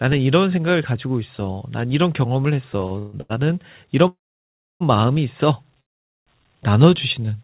나는 이런 생각을 가지고 있어. 난 이런 경험을 했어. 나는 이런 마음이 있어. 나눠주시는